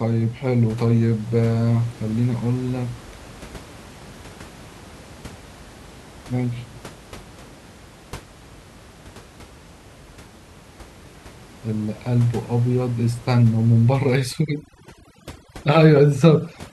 طيب حلو طيب آه، خليني أقول لك ماشي اللي قلبه أبيض استنى ومن بره أسود أيوه بالظبط